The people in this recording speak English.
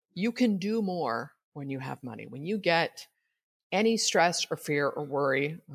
you can do more when you have money. When you get any stress or fear or worry, I